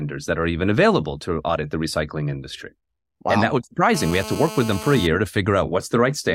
standards that are even available to audit the recycling industry. Wow. And that was surprising. We had to work with them for a year to figure out what's the right